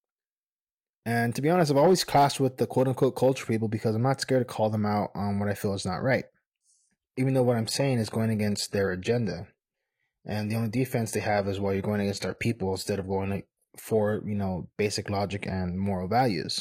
And to be honest, I've always clashed with the quote unquote culture people because I'm not scared to call them out on what I feel is not right, even though what I'm saying is going against their agenda. And the only defense they have is, well, you're going against our people instead of going for, you know, basic logic and moral values.